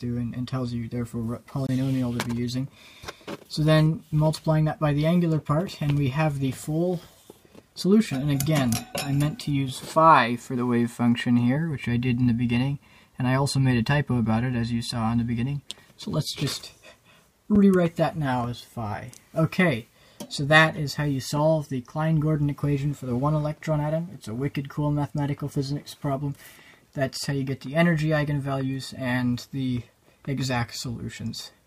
do, and, and tells you, therefore, what polynomial to be using. So then multiplying that by the angular part, and we have the full solution. And again, I meant to use phi for the wave function here, which I did in the beginning, and I also made a typo about it, as you saw in the beginning. So let's just rewrite that now as phi. Okay. So that is how you solve the Klein-Gordon equation for the one electron atom. It's a wicked cool mathematical physics problem. That's how you get the energy eigenvalues and the exact solutions.